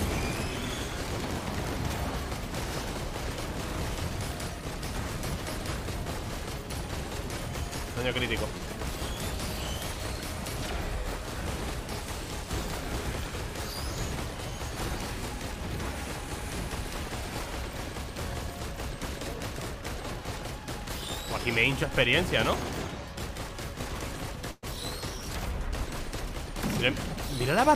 Daño crítico. Que hincho experiencia, ¿no? Mira, la